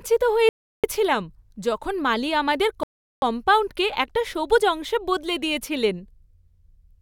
হয়েছিলাম যখন মালী আমাদের কম্পাউন্ডকে একটা সবুজ অংশে বদলে দিয়েছিলেন।